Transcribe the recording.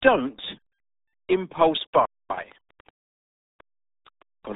don't impulse buy. Got a bit quiet in the